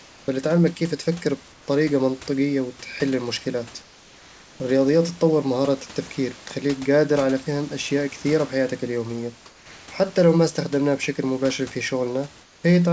بل تعلمك كيف تفكر بطريقة منطقية وتحل المشكلات الرياضيات تطور مهارات التفكير، وتخليك قادر على فهم أشياء كثيرة بحياتك اليومية حتى لو ما استخدمناها بشكل مباشر في شغلنا، هي